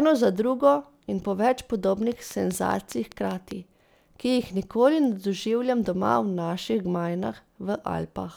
Eno za drugo in po več podobnih senzacij hkrati, ki jih nikoli ne doživljam doma v naših gmajnah v Alpah.